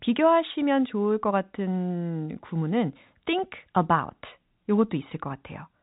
비교하시면 좋을 것 같은 구문은 think about. 요것도 있을 것 같아요.